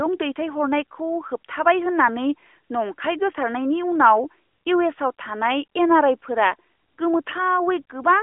दैथायहरनायखौ होबथाबाय होन्नानै नंखाय गोसारनायनि उनाव इउ.एस.आव थानाय एन.आर.आइ.फोरा गोमोथावै गोबां